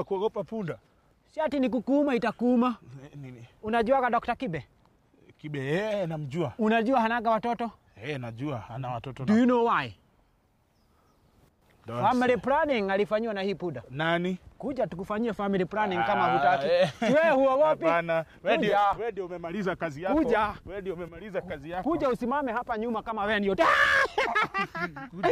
kuogopa punda. Si ati nikukuuma itakuuma. Nini? Unajua Dr. Kibe? Kibe, eh, namjua. Unajua hanaga watoto? Eh, najua hana watoto. Do you know why? Don't Family planning alifanywa na hii puda. Nani? Kuja tukufanyie family planning ah, kama hutaki. Eh. Wewe wapi? Hapana. Wewe ndio umemaliza kazi yako. Kuja. Wewe ndio umemaliza kazi yako. Kuja usimame hapa nyuma kama wewe ndio. Kuja.